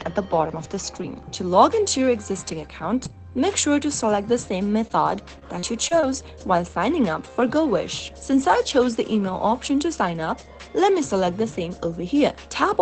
at the bottom of the screen. To log into your existing account, Make sure to select the same method that you chose while signing up for GoWish. Since I chose the email option to sign up, let me select the same over here. Tap